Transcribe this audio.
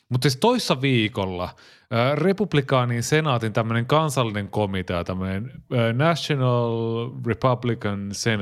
Mutta siis toissa viikolla republikaanin senaatin tämmöinen kansallinen komitea, tämmöinen National Republican Senate